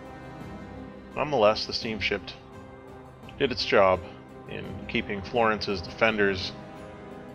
Nonetheless, the steamship did its job in keeping Florence's defenders